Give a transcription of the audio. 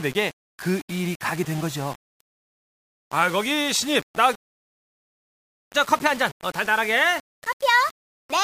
신입에게 그 일이 가게 된 거죠 아 거기 신입 나 저 커피 한잔 어, 달달하게 커피요? 네